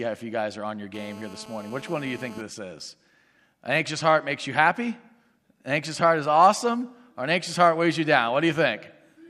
how, if you guys are on your game here this morning. Which one do you think this is? An anxious heart makes you happy? An anxious heart is awesome? Or an anxious heart weighs you down? What do you think?